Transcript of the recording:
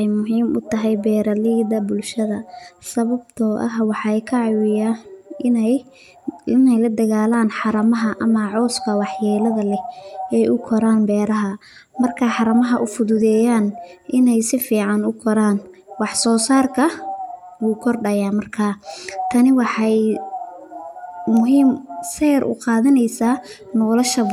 muhiim utahay beeraleyda bulshada, sababta oo ah waxeey ka caawisa ineey la dagaalan haramaha ama cooska wax yeelaha leh ee ukoraan beeraha, markeey xaramaha ufudeedyan, inaay si fican ukoran, wax soo saarka wuu kordaaya Marka, tani waxeey muhiim utahay nolosha